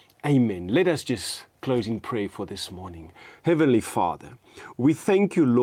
Amen. Let us just closing prayer for this morning. Heavenly Father, we thank you,